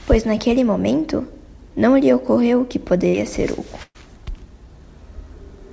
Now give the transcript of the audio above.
Pois naquele momento? não lhe ocorreu que poderia ser oco.